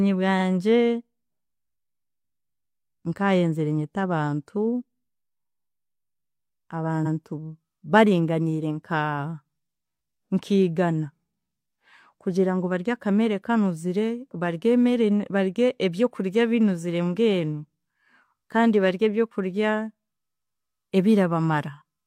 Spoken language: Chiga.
bwangye, nkayenzire nyeete abantu, abuntu baringanire nka, nkigaana, kugira ngu barye akamere kanuzire, badye emere badye ebyokurya binuzire mbwenu, kandi badye eryokudya ebirabamara,